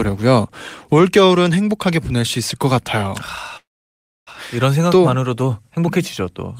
보내보려고요. 올겨울은 행복하게 보낼 수 있을 것 같아요. 하... 이런 생각만으로도 행복해지죠 또